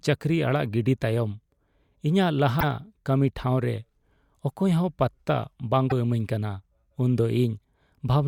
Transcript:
ᱪᱟᱹᱠᱨᱤ ᱟᱲᱟᱜ ᱜᱤᱰᱤ ᱛᱟᱭᱚᱢ ᱤᱧᱟᱹᱜ ᱞᱟᱦᱟ ᱛᱮᱱᱟᱜ ᱠᱟᱹᱢᱤ ᱴᱷᱟᱣᱨᱮ ᱚᱠᱚᱭᱦᱚᱸ ᱯᱟᱛᱛᱟ ᱵᱟᱝᱠᱚ ᱤᱢᱟᱹᱧ ᱠᱟᱱᱟ ᱩᱱᱫᱚ ᱤᱧ ᱵᱷᱟᱵᱽᱱᱟ